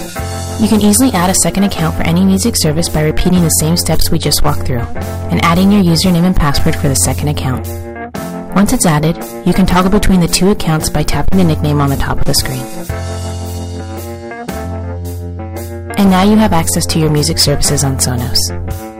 You can easily add a second account for any music service by repeating the same steps we just walked through, and adding your username and password for the second account. Once it's added, you can toggle between the two accounts by tapping the nickname on the top of the screen and now you have access to your music services on Sonos.